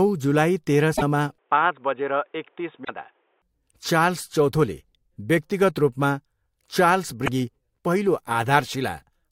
जुलाई, तेह्र पाँच बजेर एकतिस जाँदा चार्ल्स चौथोले व्यक्तिगत रूपमा चार्ल्स लागि पहिलो आधारशिला